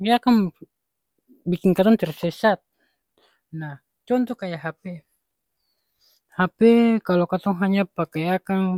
dia akang biking katong tersesat. Nah, contoh kaya hp. Hp kalo katong hanya pake akang